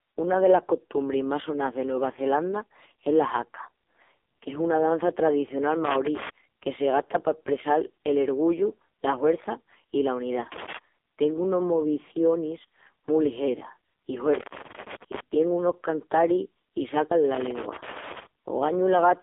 Una de las costumbris más sonás de Nueva Zelanda es la haka, qu'es una dança tradicional maorí, que se gasta pa espressal el ergullu, la huerça i la unidá. Tien unas movicionis mu ligeras i huertis. I tien unus cantaris i sacan la lengua. Ogañu la